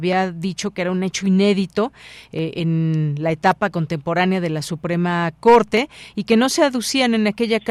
había dicho que era un hecho inédito eh, en la etapa contemporánea de la Suprema Corte y que no se aducían en aquella